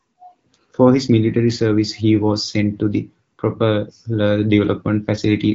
For his military service he was sent to the propeller development facility